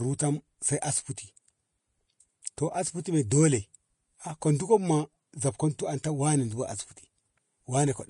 rutam se asibiti to asibiti ma dole ko diko bu ma zob ton ko ma wane asibiti wane ka